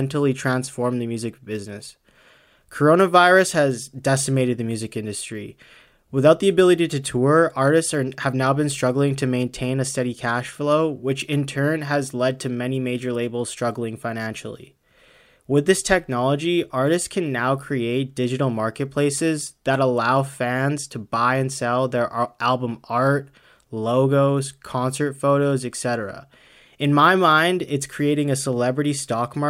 transform the music business. Coronavirus has decimated the music industry. Without the ability to tour, artists are, have now been struggling to maintain a steady cash flow, which in turn has led to many major labels struggling financially. With this technology, artists can now create digital marketplaces that allow fans to buy and sell their album art, logos, concert photos, etc. In my mind, it's creating a celebrity stock